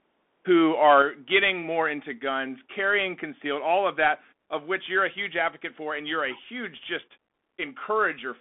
who are getting more into guns, carrying concealed, all of that of which you're a huge advocate for and you're a huge just encourager